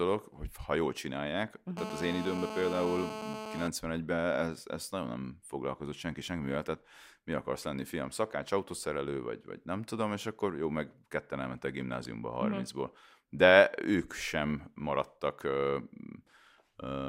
dolog, hogy ha jól csinálják, uh-huh. tehát az én időmben például 91-ben ez, ez nagyon nem foglalkozott senki semmivel, tehát mi akarsz lenni, fiam, szakács, autószerelő, vagy, vagy nem tudom, és akkor jó, meg ketten a gimnáziumba 30-ból. Mhm. Uh-huh. De ők sem maradtak